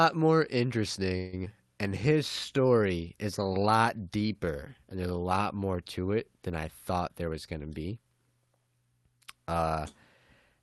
more interesting. And his story is a lot deeper. And there's a lot more to it than I thought there was going to be. Uh,